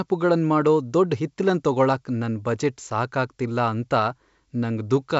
ನೆನಪುಗಳನ್ ಮಾಡೋ ದೊಡ್ ಹಿತ್ತಲನ್ ತೊಗೊಳಾಕ್ ನನ್ ಬಜೆಟ್ ಸಾಕಾಗ್ತಿಲ್ಲ ಅಂತ ನಂಗ್ ದುಃಖ